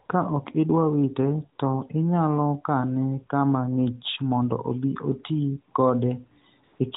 ka ok idwa wite to inyalo kane kama ng'ich mondo obi oti kode e